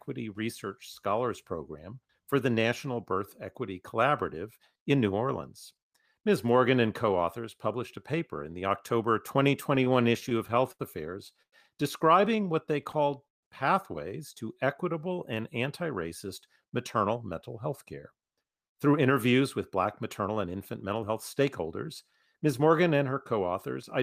Equity Research Scholars Program for the National Birth Equity Collaborative in New Orleans. Ms. Morgan and co authors published a paper in the October 2021 issue of Health Affairs describing what they called pathways to equitable and anti racist maternal mental health care. Through interviews with Black maternal and infant mental health stakeholders, Ms. Morgan and her co authors